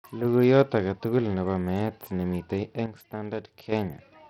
logoyot agetugul nebo meet nemiten eng stardard kenya